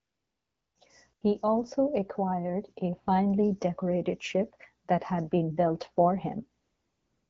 He also acquired a finely decorated ship that had been built for him.